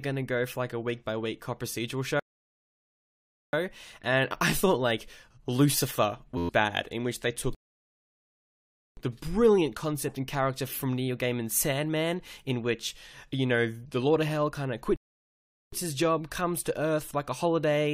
gonna go for like a week by week cop procedural show. And I thought like, Lucifer was bad, in which they took the brilliant concept and character from Neil Gaiman's Sandman, in which, you know, the Lord of Hell kind of quits his job, comes to Earth like a holiday,